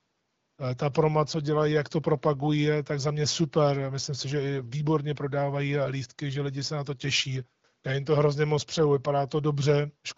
eh, ta proma, co dělají, jak to propagují, tak za mě super. Myslím si, že i výborně prodávají lístky, že lidi se na to těší. Já jim to hrozně moc přeju, vypadá to dobře.